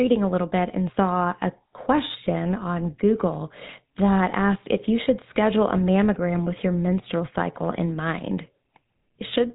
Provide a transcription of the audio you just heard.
reading a little bit and saw a question on Google that asked if you should schedule a mammogram with your menstrual cycle in mind. Should